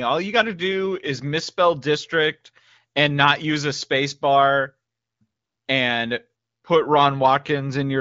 All you got to do is misspell district and not use a space bar and put Ron Watkins in your